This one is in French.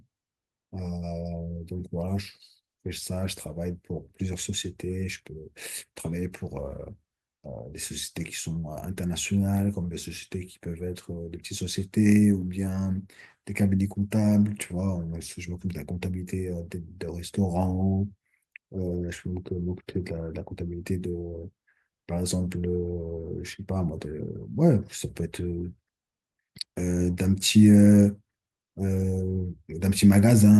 Euh, donc voilà, je fais ça, je travaille pour plusieurs sociétés, je peux travailler pour. euh, euh, des sociétés qui sont euh, internationales, comme des sociétés qui peuvent être euh, des petites sociétés ou bien des cabinets comptables, tu vois. On- Je m'occupe de la comptabilité euh, des, des restaurants, euh, je m'occupe m'occupe de la, de la comptabilité de, par exemple, le, je sais pas moi, de- ouais, ça peut être euh, euh, d'un petit, euh, euh, d'un petit magasin,